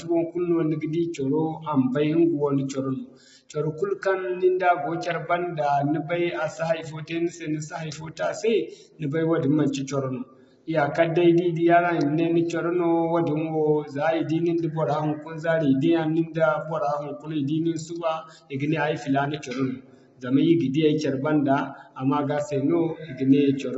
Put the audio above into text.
waŋkul no ni ga di coro a ma bay ɲgawo ni coro no. Coro kul kaŋ nin da go care banda ni bay a si hay'fo te ni se ni si hay'fo te a se ni bay woodin manci coro no. Iyaaka day da i di araŋ i ma ne ni coro no woodin wo zaa i di nin da bora hunkuna zaari, i diya nin da bora hunkuna i di nin suba, i ga ne ay filana coro no zama ir ga diyay care banda a maa ga se no i ga ne coro